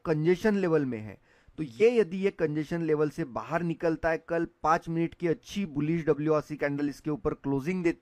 congestion level में है तो ये यदि ये कंजेशन लेवल से बाहर निकलता है कल पांच मिनट की अच्छी बुलिश डब्ल्यू कैंडल इसके ऊपर क्लोजिंग देती